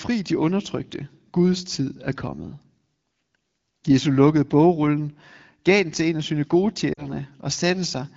befri de undertrykte. Guds tid er kommet. Jesus lukkede bogrullen, gav den til en af synagogetjenerne og satte sig,